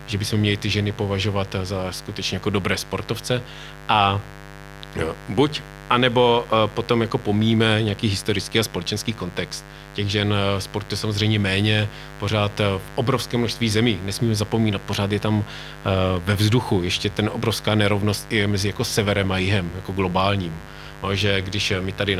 že by se měli ty ženy považovat za skutečně jako dobré sportovce. A buď anebo eh, potom jako pomíme nějaký historický a společenský kontext. Těch žen eh, sport je samozřejmě méně, pořád eh, v obrovském množství zemí, nesmíme zapomínat, pořád je tam ve vzduchu ještě ten obrovská nerovnost i mezi jako severem a jihem, jako globálním. No, že když my tady